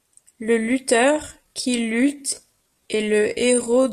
Le lutteur qui lutte est le héros de